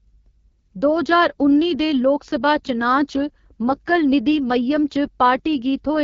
दो ज्हार उन्नी दे लोकसभा चुनांऽ च मक्कल निधि मय्यम च पार्टी गी थ्होए